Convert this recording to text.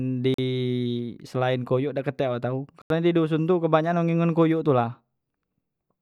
men di selain koyok dak katek awak tau, kalu yang di doson tu kebanyakan wong ngengon koyok tula,